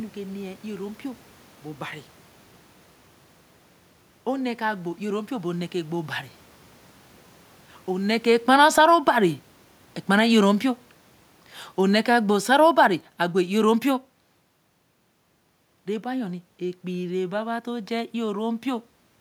ke neẽ ya ẽ o-ro npio ba obari one ke gbo e-õro npw gbo obari, one ke kpa ra osaro obari kpa ra è õrõ npió, one ka gbo osaro o bari agbo ẽ õrõ npio, re bo yo epẽn re baba toõ ja ẽ õro npio